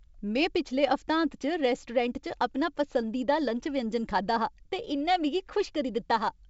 में पिछले हफ्तांत च रैस्टोरैंट च अपना पसंदीदा लंच व्यंजन खाद्धा हा, ते इ'न्नै मिगी खुश करी दित्ता हा।